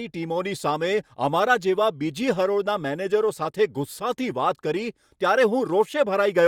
ટીમોની સામે અમારા જેવા બીજી હરોળના મેનેજરો સાથે ગુસ્સાથી વાત કરી ત્યારે હું રોષે ભરાઈ